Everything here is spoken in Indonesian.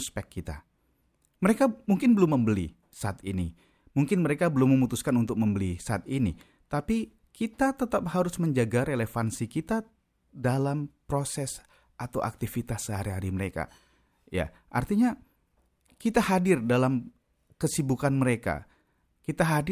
prospek kita. Mereka mungkin belum membeli saat ini, mungkin mereka belum memutuskan untuk membeli saat ini, tapi kita tetap harus menjaga relevansi kita dalam proses atau aktivitas sehari-hari mereka. Ya, artinya kita hadir dalam kesibukan mereka. Kita hadir